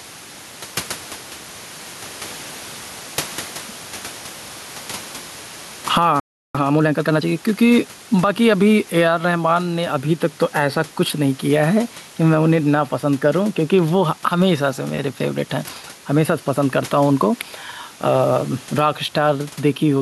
हाँ हाँ मूल्यांकन करना चाहिए क्योंकि बाकी अभी ए आर रहमान ने अभी तक तो ऐसा कुछ नहीं किया है कि मैं उन्हें ना पसंद करूं क्योंकि वो हमेशा से मेरे फेवरेट हैं हमेशा से पसंद करता हूं उनको रॉक स्टार देखी